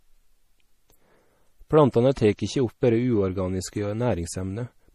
Plantane tek ikkje opp berre uorganiske næringsemne,